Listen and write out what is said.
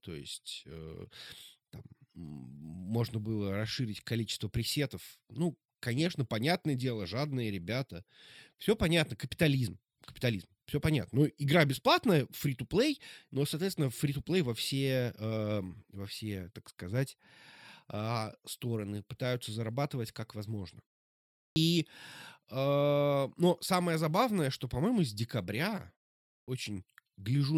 то есть э, там, можно было расширить количество пресетов. Ну, конечно, понятное дело, жадные ребята. Все понятно, капитализм, капитализм, все понятно. Ну, игра бесплатная, free-to-play, но, соответственно, free-to-play во все, э, во все, так сказать, э, стороны пытаются зарабатывать как возможно. И, э, но самое забавное, что, по-моему, с декабря, очень гляжу